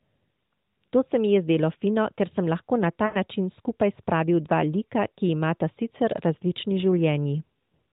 To se mi je zdelo fino, ker sem lahko na ta način skupaj spravil dva lika, ki imata sicer različni življenji.